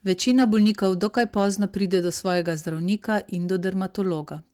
Večina bolnikov dokaj pozno pride do svojega zdravnika in do dermatologa.